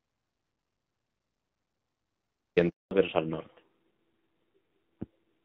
orientada vers el nord.